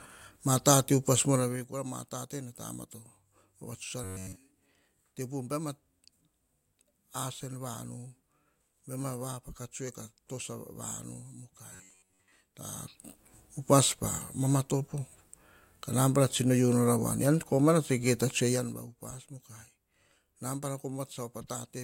ma tate upas buar veri kora, matate ne tama vavatuts ane, baim a asa en vanu, baim a vapaka tsue ka toso a vomu, mukai. Upas pa mama topo, ka nabana tsino u a voana e en komana tsa kita tsoe e an va upas, mukai. Nabana komana tsa op atate.